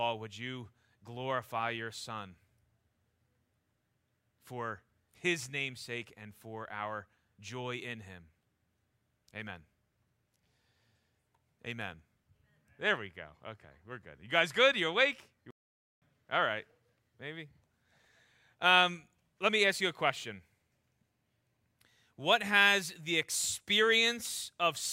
all, would you glorify your Son for his name's sake and for our joy in him? Amen. Amen. There we go. Okay, we're good. You guys good? You awake? You All right. Maybe. Um, let me ask you a question. What has the experience of